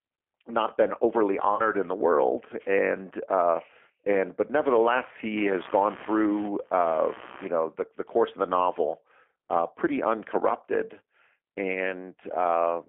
not been overly honored in the world and uh, and but nevertheless he has gone through uh, you know the the course of the novel uh, pretty uncorrupted. And, uh,